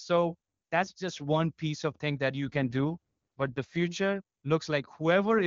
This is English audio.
So that's just one piece of thing that you can do. But the future looks like whoever